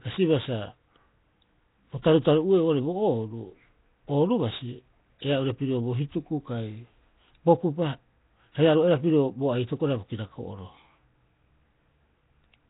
kasibaa sa o tarutaru'ueu oo'ore bo ooru, ooru basi ea'ure pirio bo hituku kai bo kupa. Haia oru aira pirio bo aitokoro haia bo kirako'oro.